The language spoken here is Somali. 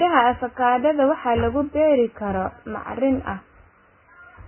Miraha avocado waxaa lagu beeraa carro bacrin ah.